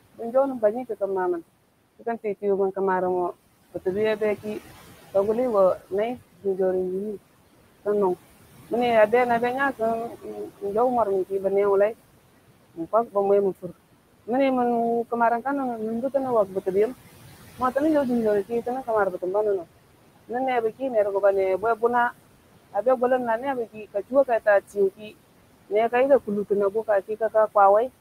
bən jau nən bani kəkkən ma mən, kəkkən tiiti mən kəmmare mo bəttibi a beki ba gullo go nai jiini jauri bwinne, kə kənnung, mənni na be a be nya kən jau mwormənki bənne wullai, n'kwak bən mwemən fur mənni mən wu kəmmarang ka nən nəng nən bətənnən wak bəttəbiyəm mo tənnən jau jəni jauriki tənnən kəmma rə bəttəmba nənnəm, nən ne bəki, me guba newi, bwe buna, a be gullən na ne biki, ka chu a kaita chiyuki ne ka yigi a kalutənna wai ki kəkka kwai wai kəka